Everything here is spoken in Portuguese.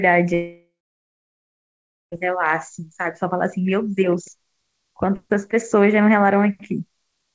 verdade, um relar assim, sabe? Só falar assim, meu Deus, quantas pessoas já não relaram aqui.